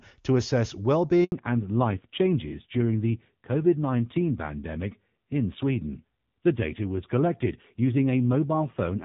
to assess well-being and life changes during the COVID-19 pandemic in Sweden. The data was collected using a mobile phone